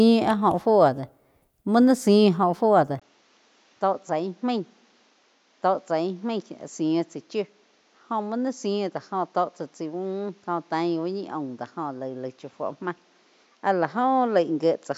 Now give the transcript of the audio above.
zí áh óhh fuo doh múo náí zíí óh fuo doh tó chá íh maig, zííh tsá chiu jóh múo naí si do tó chá chai buh óh tain úh ñi aum do jó laig-laig chá fúo máh áh la joh laig gié tsá